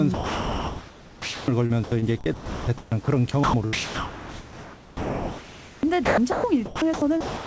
사실도 어, 시동을 걸면서 이제 깨닫게 됐다는 그런 경험으로 시작을 하고 있습니다. 네. 근데 남자봉 입장에서는 좀